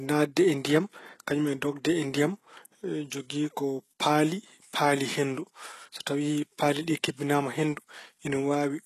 naatde e ndiyam kañum e dogde e ndiyam, jogii ko paali, paali henndu. So tawi paali ɗi kebbinaama henndu, ina waawi